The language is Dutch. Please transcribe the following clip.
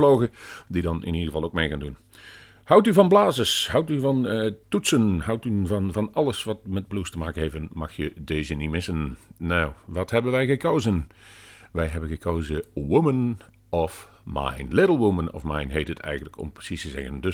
ingevlogen die dan in ieder geval ook mee gaan doen. Houdt u van blazers, houdt u van eh, toetsen, houdt u van, van alles wat met blues te maken heeft, mag je deze niet missen. Nou, wat hebben wij gekozen? Wij hebben gekozen Woman of Mine. Little Woman of Mine heet het eigenlijk om precies te zeggen. Dus